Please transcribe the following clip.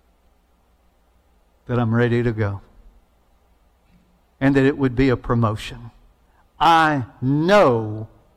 that I'm ready to go, and that it would be a promotion. I know